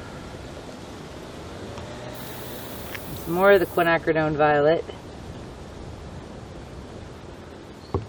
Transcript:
Some more of the quinacridone violet.